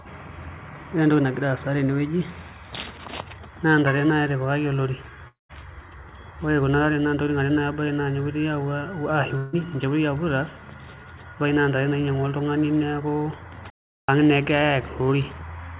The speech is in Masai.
Ore entoki nagira aasa tenewueji naa ntare naai etipikaki olori ore nai nebaiki naa ntokitin are ashu ninche epoitoi apuo aitaas, ebaiki naa naa ntare naing'uaa oltung'ani neeku ang' naa egirai aayaki tolori